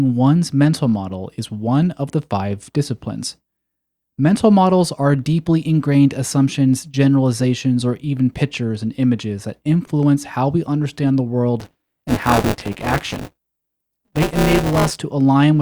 one's mental model is one of the five disciplines. Mental models are deeply ingrained assumptions, generalizations, or even pictures and images that influence how we understand the world and how we take action. They enable us to align